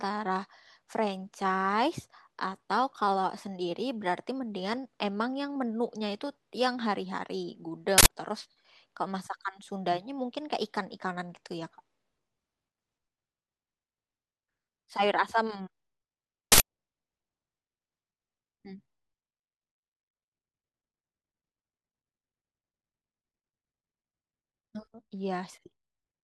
antara franchise atau kalau sendiri berarti mendingan emang yang menunya itu yang hari-hari gudeg terus kalau masakan Sundanya mungkin kayak ikan-ikanan gitu ya Kak. sayur asam Hmm. iya sih